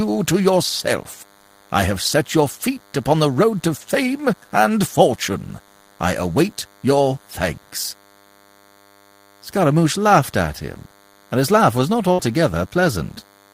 you to yourself I have set your feet upon the road to fame and fortune. I await your thanks. Scaramouche laughed at him, and his laugh was not altogether pleasant.